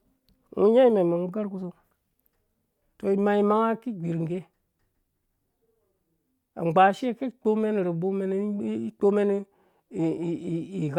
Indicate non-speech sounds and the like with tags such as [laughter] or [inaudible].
ngɔ nya imang imang nu garh ku sang tɔ imang mang ki whirhnnge agbashe ku kpomɛn robo mɛn [hesitation] igha